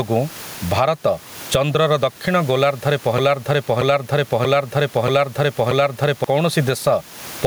ଯୋଗୁଁ ଭାରତ, ଚନ୍ଦ୍ରର ଦକ୍ଷିଣ ଗୋଲାର୍ଦ୍ଧରେ କୌଣସି ଦେଶ